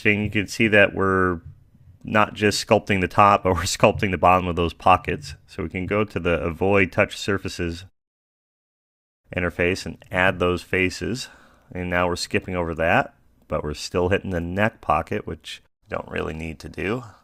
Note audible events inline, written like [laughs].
You can see that we're not just sculpting the top, [laughs] but we're sculpting the bottom of those pockets. So we can go to the avoid touch surfaces interface and add those faces. And now we're skipping over that, but we're still hitting the neck pocket, which we don't really need to do.